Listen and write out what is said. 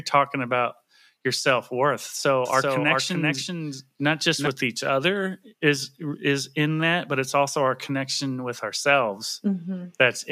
talking about your self-worth. So our connections not just with each other is is in that but it's also our connection with ourselves mm-hmm. that's